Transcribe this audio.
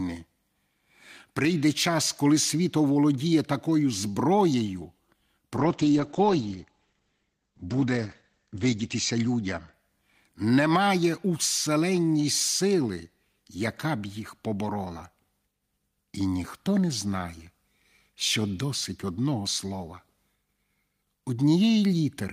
війни. Прийде час, коли світо володіє такою зброєю, проти якої буде видітися людям. Немає у вселенній сили, яка б їх поборола. І ніхто не знає, що досить одного слова, однієї літери,